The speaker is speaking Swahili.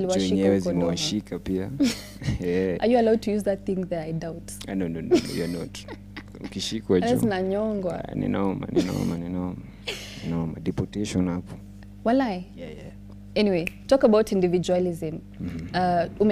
zenyewe zimewashika pia yeah. Are you allowed to use that thing there? I doubt. Uh, no, no, no, you're not. ukishikwa juu zinanyongwa. Eh, ni noma, ni noma, ni noma, ni noma. Deportation hapo walai. Yeah, yeah. Anyway, talk about individualism. Mm -hmm. Uh,